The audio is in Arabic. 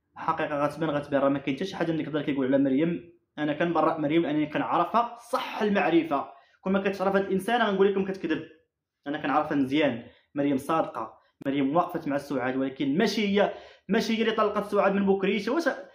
الحقيقه غتبان غتبان راه ما كاين حتى شي حاجه اللي يقدر كيقول على مريم انا كنبرأ مريم لانني كنعرفها صح المعرفه كون ما كتعرف هاد الانسان غنقول لكم كتكذب انا كنعرفها مزيان مريم صادقه مريم وقفت مع سعاد ولكن ماشي هي ماشي هي اللي طلقت سعاد من بكريش واش